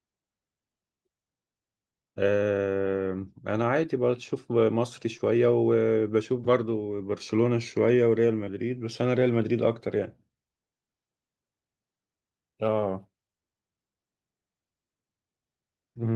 آه انا عادي بشوف مصري شويه وبشوف برضو برشلونه شويه وريال مدريد بس انا ريال مدريد اكتر يعني اه مم.